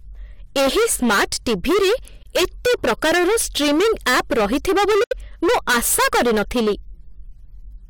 ଏହି ସ୍ମାର୍ଟ ଟି.ଭି.ରେ ଏତେ ପ୍ରକାରର ଷ୍ଟ୍ରିମିଂ ଆପ୍ ରହିଥିବ ବୋଲି ମୁଁ ଆଶା କରିନଥିଲି!